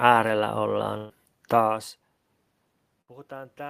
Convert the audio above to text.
äärellä ollaan taas Puhutaan tällä